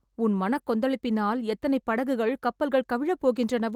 உன் மனக்கொந்தளிப்பினால் எத்தனை படகுகள், கப்பல்கள் கவிழப் போகின்றனவோ...